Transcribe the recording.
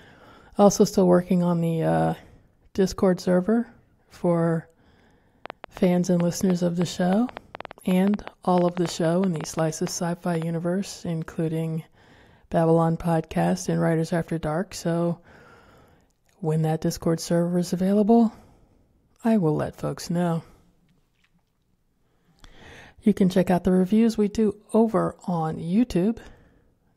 Also, still working on the uh, Discord server for fans and listeners of the show and all of the show in the Slice of Sci Fi universe, including Babylon Podcast and Writers After Dark. So, when that Discord server is available, I will let folks know. You can check out the reviews we do over on YouTube.